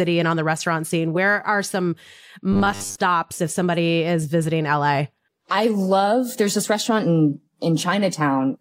city and on the restaurant scene, where are some must stops if somebody is visiting LA? I love, there's this restaurant in, in Chinatown